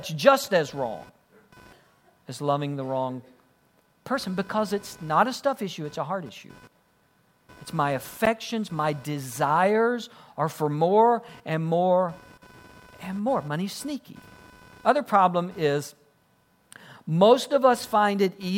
just as wrong as loving the wrong person because it's not a stuff issue, it's a heart issue. It's my affections, my desires are for more and more and more. Money's sneaky. Other problem is most of us find it